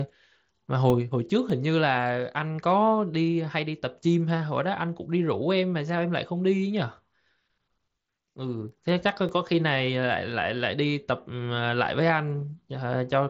mà hồi hồi trước hình như là anh có đi hay đi tập gym ha hồi đó anh cũng đi rủ em mà sao em lại không đi nhỉ ừ thế chắc có khi này lại lại lại đi tập ừ, lại với anh ờ, cho